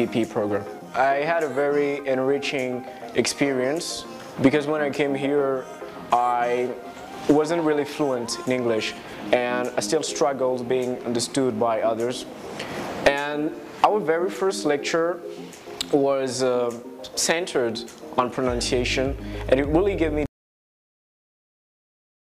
EPP program. I had a very enriching experience because when I came here I wasn't really fluent in English and I still struggled being understood by others. And our very first lecture was uh, centered on pronunciation and it really gave me how